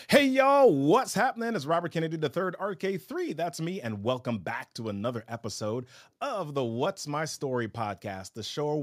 what's happening? It's Robert Kennedy III, RK3. That's me, and welcome back to another episode of the What's My Story podcast, the show